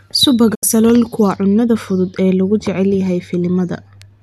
Subagga saloolku waa cunnada fudud ee loogu jecel yahay filimada.